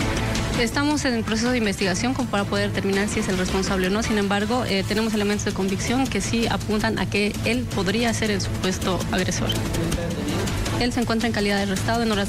Estamos en el proceso de investigación para poder determinar si es el responsable o no. Sin embargo, eh, tenemos elementos de convicción que sí apuntan a que él podría ser el supuesto agresor. Él se encuentra en calidad de arrestado en horas